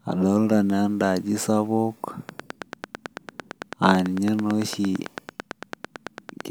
Adolta naa endaaji sapuk, aa ninye naa oshi